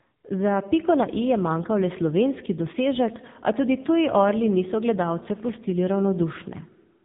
Za piko na i je manjkal le slovenski dosežek, a tudi tuji orli niso gledalce pustili ravnodušne.